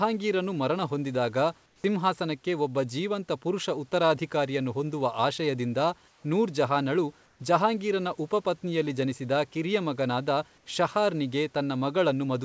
ಜಹಾಂಗೀರನು ಮರಣ ಹೊಂದಿದಾಗ ಸಿಂಹಾಸನಕ್ಕೆ ಒಬ್ಬ ಜೀವಂತ ಪುರುಷ ಉತ್ತರಾಧಿಕಾರಿಯನ್ನು ಹೊಂದುವ ಆಶಯದಿಂದ ನೂರ್ ಜಹಾನಳು ಜಹಾಂಗೀರನ ಉಪಪತ್ನಿಯಲ್ಲಿ ಜನಿಸಿದ ಕಿರಿಯ ಮಗನಾದ ಶಹಾರ್ ನಿಗೆ ತನ್ನ ಮಗಳನ್ನು